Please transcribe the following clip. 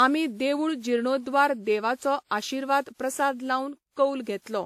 आमी देवूळ जिर्णोद्वार देवाचो आशिर्वाद प्रसाद लावन कौल घेतलो